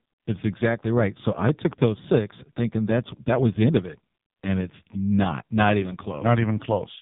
it's exactly right. So I took those six thinking that's that was the end of it. And it's not, not even close. Not even close.